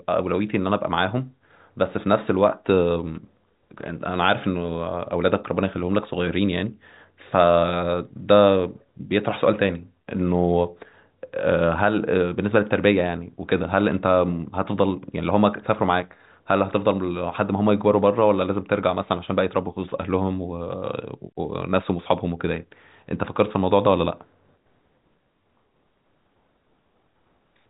هيبقى اولويتي ان انا ابقى معاهم بس في نفس الوقت آم، انا عارف انه اولادك ربنا يخليهم لك صغيرين يعني فده بيطرح سؤال تاني انه آه، هل آه، بالنسبه للتربيه يعني وكده هل انت هتفضل يعني اللي هم سافروا معاك هل هتفضل لحد ما هم يكبروا بره ولا لازم ترجع مثلا عشان بقى يتربوا في وسط اهلهم و... وناسهم واصحابهم وكده يعني انت فكرت في الموضوع ده ولا لا؟